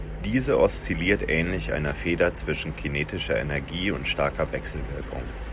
Diese oszilliert ähnlich einer Feder zwischen kinetischer Energie und starker Wechselwirkung.